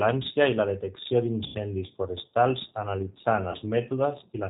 vigilància i la detecció d'incendis forestals, analitzant els mètodes i